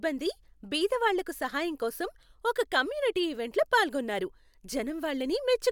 సిబ్బంది బీదవాళ్లకు సహాయం కోసం ఒక కమ్యూనిటీ ఈవెంట్లో పాల్గొన్నారు, జనం వాళ్ళని